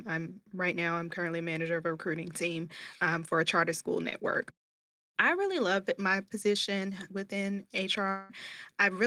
I'm right now, I'm currently manager of a recruiting team um, for a charter school network. I really love my position within HR. I really